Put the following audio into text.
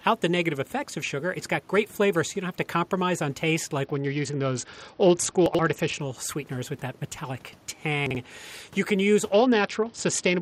without the negative effects of sugar. It's got great flavor, so you don't have to compromise on taste like when you're using those old school artificial sweeteners with that metallic tang. You can use all natural, sustainable